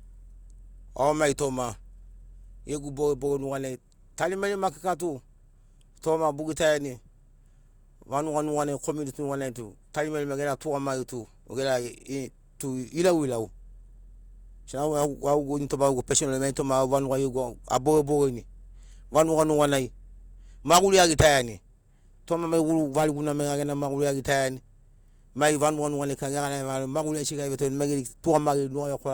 Au mai toma gegu bogeboge nuganai tarimarima kika tu toma bogitaiani vanuga nuganai komiuniti nuganai tu tarimarima gera tugamagi tug era tu irauirau initoma au gegu pesenol ai mai toma au vanugai a bogebogeni vanuga nuganai maguri a gitaiani toma mai guru variguna maiga gena maguri agitaiani mai vanuga nuganai kika gegarevagarevani maguri aigesina gevetoreni mai geri tugamagiri nuga